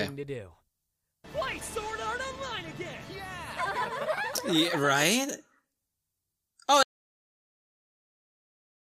thing to do. Play Sword Art Online again. Yeah. yeah right. Oh,